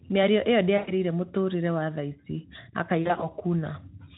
Mĩario ĩyo ndĩagĩrĩire mũtũrĩre wa thaici’’ akiuga Okuna